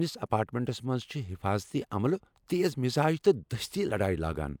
Apartments منٛز چھٗ حیفاضتی عملہٕ تیز مِزاج تہٕ دستی لڈٲیہ لاگان ۔